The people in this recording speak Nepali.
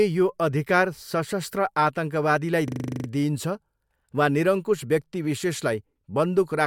यो अधिकार सशस्त्र आतङ्कवादीलाई दिइन्छ वा निरंकुश व्यक्तिविशेषलाई बन्दुक